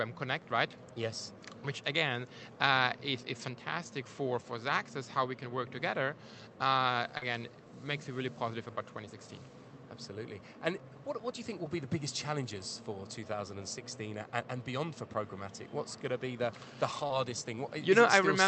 GroupM Connect, right? Yes. Which again uh, is, is fantastic for, for Xaxis, how we can work together. Uh, again, makes it really positive about 2016. Absolutely. And what, what do you think will be the biggest challenges for 2016 and, and beyond for programmatic? What's going to be the, the hardest thing? What, you know, I remember